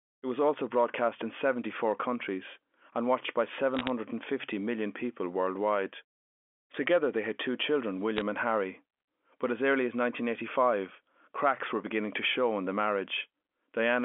It was also broadcast in 74 countries and watched by 750 million people worldwide. Together they had two children, William and Harry. But as early as 1985, cracks were beginning to show in the marriage. Diana